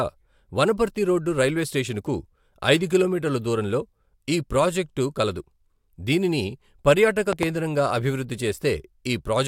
Wanaparthy road railway station కు ఐదు కిలోమీటర్ల దూరంలో ఈ ప్రాజెక్టు కలదు దీనిని పర్యాటక కేంద్రంగా అభివృద్ధి చేస్తే ఈ